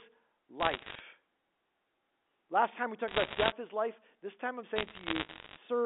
life. Last time we talked about death is life. This time I'm saying to you,